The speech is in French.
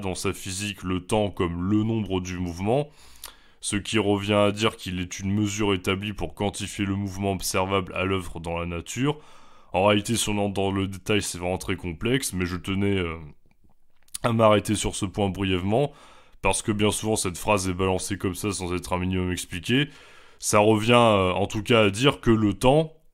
dans sa physique le temps comme le nombre du mouvement, ce qui revient à dire qu'il est une mesure établie pour quantifier le mouvement observable à l'œuvre dans la nature. En réalité, si on dans le détail, c'est vraiment très complexe, mais je tenais euh, à m'arrêter sur ce point brièvement, parce que bien souvent cette phrase est balancée comme ça sans être un minimum expliquée. Ça revient euh, en tout cas à dire que le temps